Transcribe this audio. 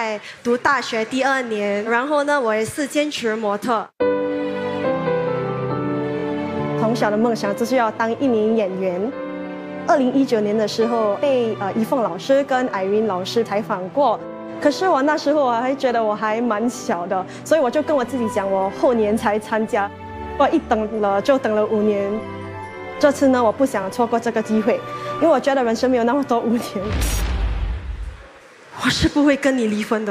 读大学第二年，然后呢，我也是兼职模特。从小的梦想就是要当一名演员。二零一九年的时候被呃一凤老师跟艾云老师采访过，可是我那时候我还觉得我还蛮小的，所以我就跟我自己讲，我后年才参加。我一等了就等了五年。这次呢，我不想错过这个机会，因为我觉得人生没有那么多五年。我是不会跟你离婚的。